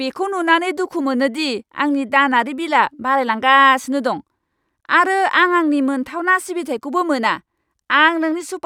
बेखौ नुनानै दुखु मोनो दि आंनि दानारि बिलआ बारायलांगासिनो दं, आरो आं आंनि मोनथावना सिबिथाइखौबो मोना। आं नोंनि